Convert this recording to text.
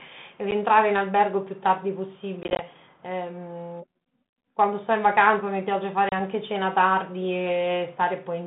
ed entrare in albergo il più tardi possibile. Ehm, quando sto in vacanza mi piace fare anche cena tardi e stare poi in